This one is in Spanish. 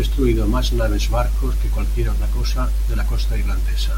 destruido más naves barcos que cualquier otra cosa de la costa irlandesa.